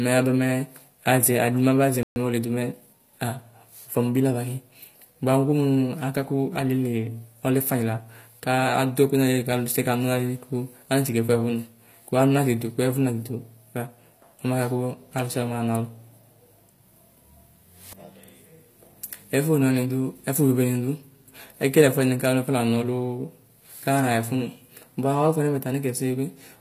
mɛ aba zɛnɔ yolidu mɛ a ʋfʋamʋ bɩ lafa bʋakʋ mʋ aka kʋ aliɛyɛli lɛ fanyi la ka adʋ ɛkʋnɩ nʋ alieli kʋ alʋnɩ kana ɔlʋnɩ nʋ alieli kʋ alʋnɩ natsi fue ɣa ɛfʋnʋ kʋ alʋ natsidu kʋ ɛfʋ natsɩdʋ la ɔbaka kʋ alʋsialʋ maɣa nʋ alɔ ɛfʋ one wanɩ dʋ ɛf̧̧̧ʋ obebe wanɩ dʋ ekele ɛfʋɛdɩnɩ kʋ alʋ afɔnana ɔlʋ kʋ anana ɣa ɛfʋnʋ bʋa awʋ ɛfʋɛ nʋ ɛmɛ anekele ɛsɛdɩ kpekpe